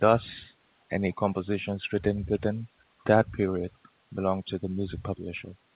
Thus, any compositions written within that period belong to the music publisher.